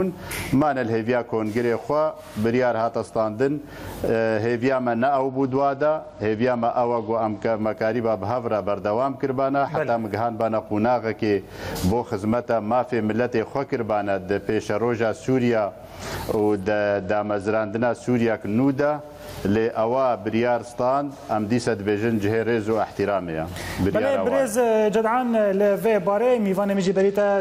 مانە هێویا کۆنگرێ خوا بریار هاتەستاندن هێویامە نە ئەو بوو دووادا هێویامە ئەوە گو ئەمکە مەکاری با بەهڕە بەردەوام کردبانە حتا مگەهان بانە قوناغەکێ بۆ خزمەتە مافێ ملەتی خۆ کردبانە پێشە ڕۆژە سووریا و دامەزراندنا سووریاک نودا لێ ئەوە بریارستان ئەم دیسە دبێژن جهێ ڕێز و ئەحتیرامەیە. برێز جدعان لە وێ بارەی میوانەمەجی بەریتە